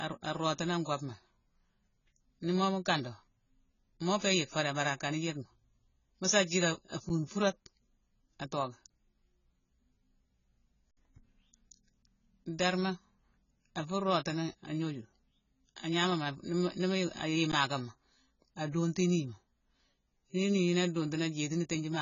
a-a arotini an gobma, ni mo mu kando, mo fé yick fo bari akane yick mo; mussa jick afune furate, atocké. Darma, afurotini agnojuma, agnamama, nimu-nimu ayeye maakama, aduntu inima; yuni iniyune aduntini, ajétini tin njima